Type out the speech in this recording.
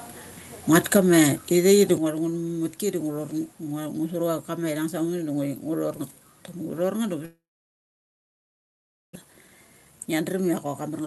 nguat kama ithaik da ngu thungeth matki da ngu thor ingua ngu suruk kama ithung sam muk sa ngui ngu thor ngeth. Ngu thor ngeth da ambes niga drem pa chok amar